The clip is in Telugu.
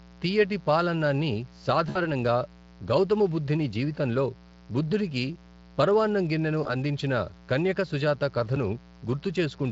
తీయటి పాలఅన్నాని సాధారణంగా గౌతమ బుద్ధుని జీవితంలో బుద్ధుడికి పరవాన్నం గిన్నెను అందించిన కన్యక సుజాత కథను గుర్తు చేసుకుంటూ